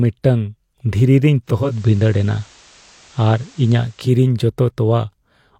ᱢᱤᱫᱴᱟᱝ ᱫᱷᱤᱨᱤ ᱨᱮᱧ ᱛᱚᱦᱚᱫ ᱵᱷᱤᱸᱫᱟᱹᱲᱮᱱᱟ, ᱟᱨ ᱤᱧᱟᱜ ᱠᱤᱨᱤᱧ ᱡᱚᱛᱚ ᱛᱚᱣᱟ